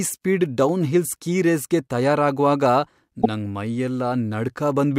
high speed downhill ski ರೇಸ್ಗೆ ತಯಾರಾಗ್ವಾಗ ನಂಗ್ ಮೈಯೆಲ್ಲ ನಡ್ಕ